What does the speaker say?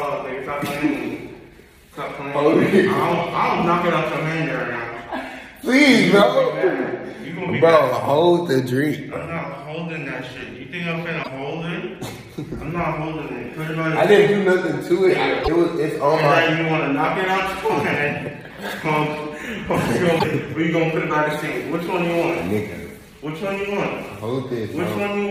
like it's not playing. Stop playing. I don't oh, knock it on command right now. Please, bro. You gonna be bro, bad. hold the drink. I'm not holding that shit. You think I'm gonna hold it? I'm not holding it. Put it I didn't do nothing to it. I, it was it's on my. Right, you wanna knock it out? Come on. Come you gonna it? Where you gonna put it by the sink? Which one you want? Nigga. Which one you want? Hold this. Which bro. one you